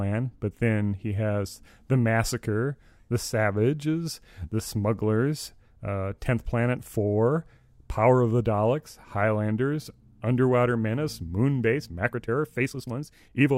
Plan, but then he has The Massacre, The Savages, The Smugglers, uh, 10th Planet 4, Power of the Daleks, Highlanders, Underwater Menace, moon base, Macra Terror, Faceless Ones, Evil